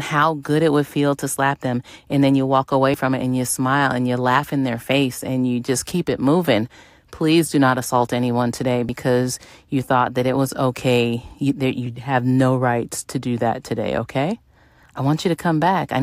how good it would feel to slap them. And then you walk away from it and you smile and you laugh in their face and you just keep it moving. Please do not assault anyone today because you thought that it was okay, you, that you have no rights to do that today, okay? I want you to come back. I